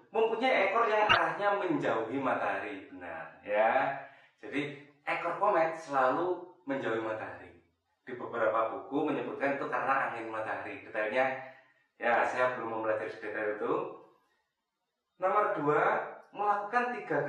mempunyai ekor yang arahnya menjauhi matahari benar ya jadi ekor komet selalu menjauhi matahari di beberapa buku menyebutkan itu karena angin matahari detailnya ya saya belum mempelajari detail itu nomor dua melakukan tiga